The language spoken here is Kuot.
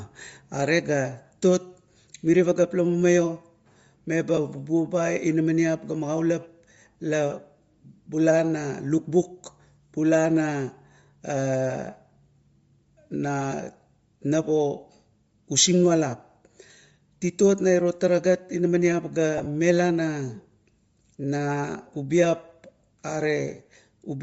are ga titot, mmirie pageap lamumaio meba bubua inama niap ga magaulap la bula na lukbuk buka na a na napo usingnualap. Titot na iro tara gat inamaniap ga mela na, na ubiap are